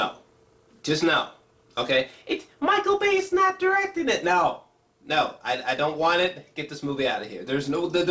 no, just no. Okay, it's Michael Bay is not directing it. No, no, I, I don't want it. Get this movie out of here. There's no there